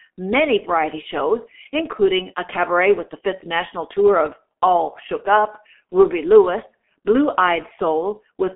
many variety shows, including a cabaret with the fifth national tour of All Shook Up, Ruby Lewis, Blue Eyed Soul with